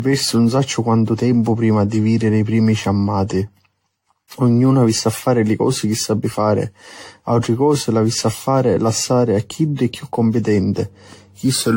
persi nun sacciu quantu tempu prima di vidiri li primi ciammati. Ognunu avissi a fari li cosi chi sapi fari, l'àutri cosi l'avissi a lassari a chiddi chiù cumpitenti. Chistu è